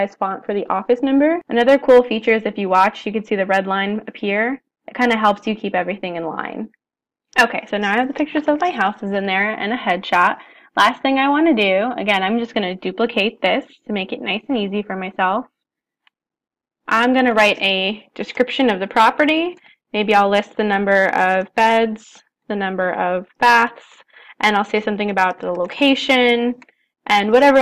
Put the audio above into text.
size font for the office number. Another cool feature is if you watch, you can see the red line appear. It kind of helps you keep everything in line. Okay, so now I have the pictures of my houses in there and a headshot. Last thing I want to do, again, I'm just going to duplicate this to make it nice and easy for myself. I'm going to write a description of the property. Maybe I'll list the number of beds, the number of baths, and I'll say something about the location, and whatever